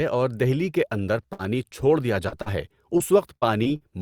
اور دہلی کے اندر پانی چھوڑ دیا جاتا ہے اس وقت پانی